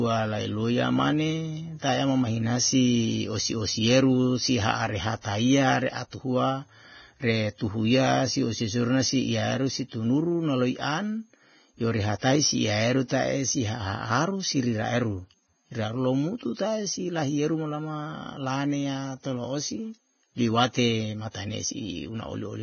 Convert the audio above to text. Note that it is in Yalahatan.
sua lailoya mane tae ama mahina si osi osieru si ha'a rehataia re atuhua re tuhuia si osi osie ro na si iyaeru si tunuru naloi an yore hatae si iyaeru ta'e si haha aru si riraeru, si riraeru lou mutu tae si laihieru molama lanea tolo osi liwate matane si una oli olie